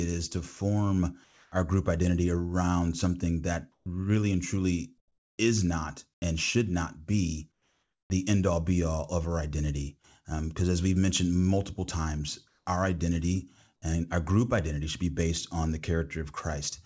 it is to form our group identity around something that really and truly is not and should not be the end all be all of our identity. Because um, as we've mentioned multiple times, our identity and our group identity should be based on the character of Christ.